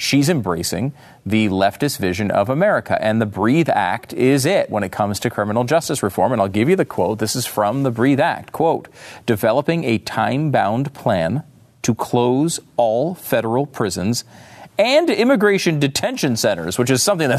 she's embracing the leftist vision of America, and the Breathe Act is it when it comes to criminal justice reform. And I'll give you the quote. This is from the Breathe Act. Quote, developing a time-bound plan to close all federal prisons and immigration detention centers, which is something that's